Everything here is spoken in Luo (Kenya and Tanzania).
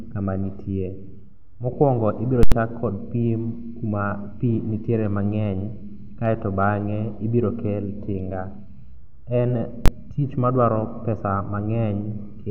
kamantie. Mokwongo ibiro chak kod pim kuma pi ntiere mang'eny kaeto bang'e ibiro kel tinga. En tich madwaro pesa mang'eny